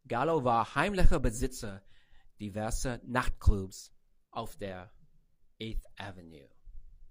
Gallo war heimlicher Besitzer diverser Nachtclubs auf der "Eighth Avenue".